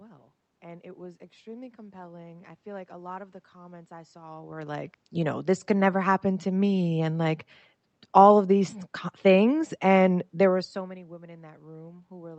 well. And it was extremely compelling. I feel like a lot of the comments I saw were like, you know, this could never happen to me. And like, all of these things and there were so many women in that room who were